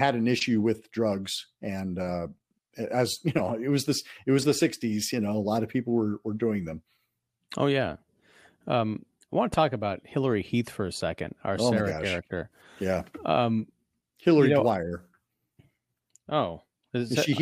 had an issue with drugs and uh, as you know it was this it was the 60s you know a lot of people were were doing them oh yeah um i want to talk about hilary heath for a second our oh sarah character yeah um hilary you know, dwyer oh is, is she